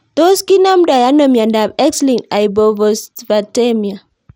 Tos kinamdoi ano miondop X linked hypophosphatemia.